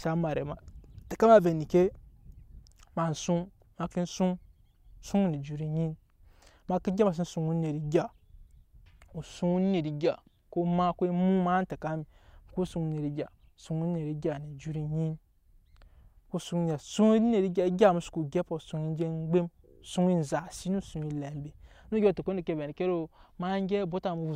sa mat ama vɛ endeke eman sun se ke suŋ esuŋ ne ejut enyi eme ke gyep ma ke suŋ onet egya o suŋ onet egya lo ema ku emu ema en teka mu ku suŋ onet ejut enyi elem be no dyɔ teke endeke ve ni ke ro eman gyɛp obɔta ma ovuza